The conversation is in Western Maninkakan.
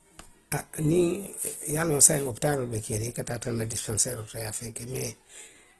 A, niŋ, i ye a loŋ saayiŋ opitaaloo be keeriŋ ne, i ka taa taanna disipanseeroo to i ye a fenke. mee,